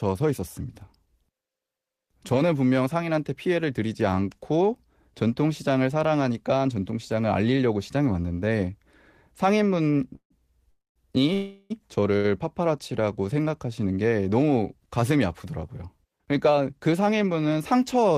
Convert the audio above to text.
서 있었습니다. 저는 분명 상인한테 피해를 드리지 않고 전통시장을 사랑하니까 전통시장을 알리려고 시장에 왔는데 상인분 이 저를 파파라치라고 생각하시는 게 너무 가슴이 아프더라고요. 그러니까 그상인분은 상처를